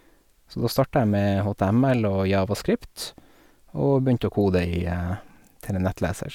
Så da starta jeg med HTML og JavaScript, og begynte å kode i til en nettleser.